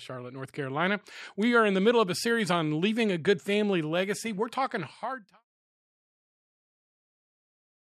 Charlotte, North Carolina. We are in the middle of a series on leaving a good family legacy. We're talking hard topics, many of which have been suggested to us by